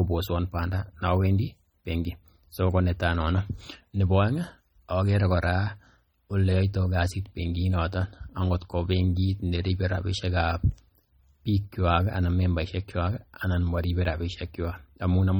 sikoboswon banda ne owendi benki so ko netai nono. Nebo oeng agere kora oleyoitoi kasit benginoto. Angotko bengit ne ripe rabishek ab biikywak anan memberishek kywak anan moripe rabishekwak? Amun